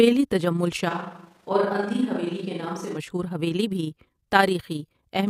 حویلی تجمل شاہ اور اندھی حویلی کے نام سے مشہور حویلی بھی تاریخی